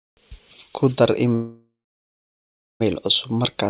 ku dar iimayl cusub markaas